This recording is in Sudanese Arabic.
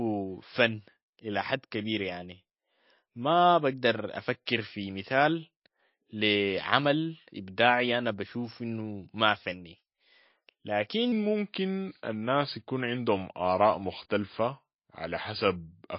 فن إلى حد كبير يعني، ما بقدر أفكر في مثال لي عمل إبداعي أنا بشوف انو ما فني، لكن ممكن الناس يكون عندهم آراء مختلفة على حسب